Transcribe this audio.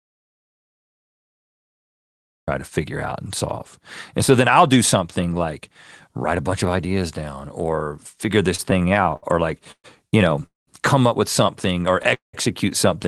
try to figure out and solve. And so then I'll do something like write a bunch of ideas down or figure this thing out or like you know come up with something or execute something